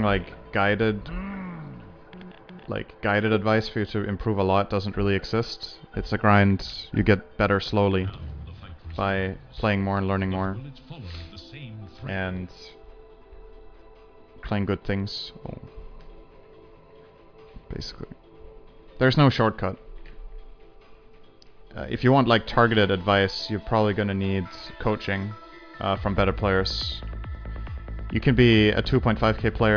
like guided like guided advice for you to improve a lot doesn't really exist. It's a grind. You get better slowly by playing more and learning more and playing good things. Oh. Basically, there's no shortcut. Uh, if you want like targeted advice, you're probably gonna need coaching uh, from better players you can be a 2.5k player